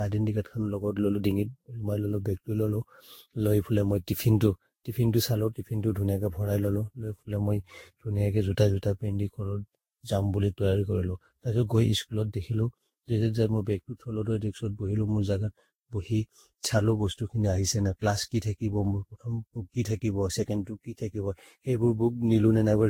इदेन्तिचते खनु लगोद् लो लो दिन्गिन्, लोइ लो लो बेक्तु लो लो, लोइ फुले मै तिफिन्दु। तिफिन्दु सलो, तिफिन्दु धुनिअ क फोरै लो लो, लोइ फुले मै धुनिअ के जुत जुत पेन्दि जौम् बोलि तोयरि कोइ लो। त इसो गोहि इस्कुलोत् देखिलो, जैसे जैम् मो बेक्तु थोल दोइ देक्सोर् बोहिलो मो जगन्, बोहि छलो भोक्स्तु खिने ऐसे न। क्लस् कि थ कि बोहुम्, पोथोमे कि थ कि बोहुम्, सेचोन्द् तुक् कि थ कि बोहुम्। एबो बुक् निलुने न एबो